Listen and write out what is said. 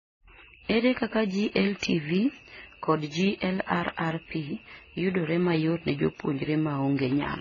Ere kaka GLTV kod GLRRP yodore mayot ne jopunjre maonge nyalo